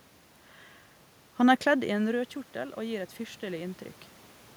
Han er kledd i en rød kjortel og gir et fyrstelig inntrykk.